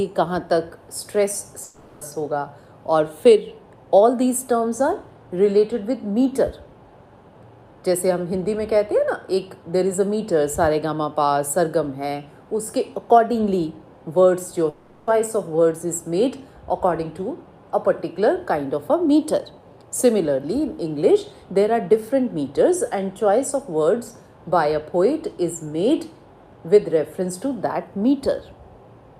कहाँ तक स्ट्रेस होगा और फिर all these terms are related with meter जैसे हम हिंदी में कहते हैं ना एक देर इज़ अ मीटर सारे गामा पा सरगम है उसके अकॉर्डिंगली वर्ड्स जो choice of words is made according to a particular kind of a meter similarly in English there are different meters and choice of words by a poet is made with reference to that metre